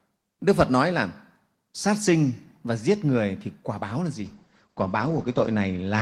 đức phật nói là sát sinh và giết người thì quả báo là gì quả báo của cái tội này là